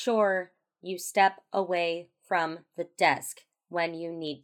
sure you step away from the desk when you need